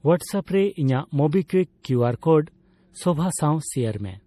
WhatsApp ᱨᱮ ᱤᱧᱟᱜ MobiKwik QR code ᱥᱳᱵᱷᱟ ᱥᱟᱣ ᱥᱮᱭᱟᱨ ᱢᱮ ᱾